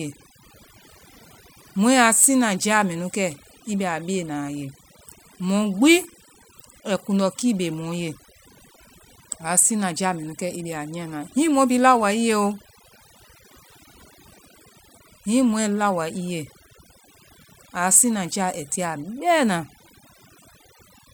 ye, mɔɛ a sinaja mɛ nu kɛ i bɛ a bena a ye. Mɔ gbi, ai kuŋdɔkii be mɔ ye, aa siŋnaja mɛ nu kɛ i bɛ a nyiia na. Hiŋi mɔ bi laowa ii ye o. Hiŋi mɔɛ laowa i ye, a siŋnaja ai tia bɛna.